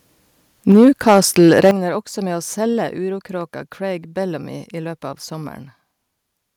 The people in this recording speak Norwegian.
Newcastle regner også med å selge urokråka Craig Bellamy i løpet av sommeren.